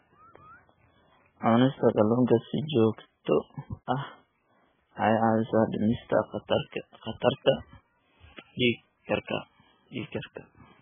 Cunista kalluunka si joogto ah waxay caawisaa dhimista khatarta dhiig karka.